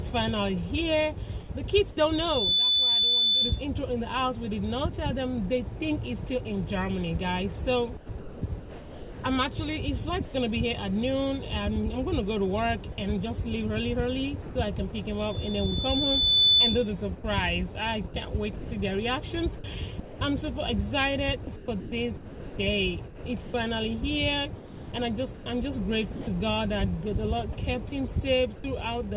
finally here the kids don't know that's why I don't want to do this intro in the house we did not tell them they think it's still in Germany guys so I'm actually his flight's gonna be here at noon and I'm gonna go to work and just leave early early so I can pick him up and then we come home and do the surprise I can't wait to see their reactions I'm super excited for this day. It's finally here, and I just I'm just grateful to God that the Lord kept him safe throughout